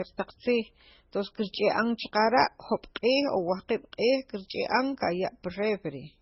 taq tziij kirch'ia'n xaqara' jo'oob' o wajq'iib' q'iij kirch'i'an kaya' pi refri